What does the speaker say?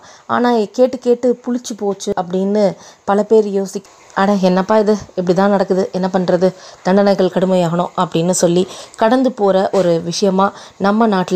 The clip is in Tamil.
ஆனால் கேட்டு கேட்டு புளிச்சு போச்சு அப்படின்னு பல பேர் யோசி அட என்னப்பா இது இப்படி தான் நடக்குது என்ன பண்ணுறது தண்டனைகள் கடுமையாகணும் அப்படின்னு சொல்லி கடந்து போகிற ஒரு விஷயமாக நம்ம நாட்டில்